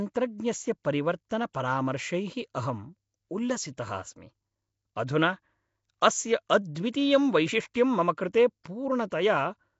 यान्त्रज्ञस्य परिवर्तनपरामर्शैः अहम् उल्लसितः अस्मि, अधुना अस्य अद्वितीयं वैशिष्ट्यं मम कृते पूर्णतया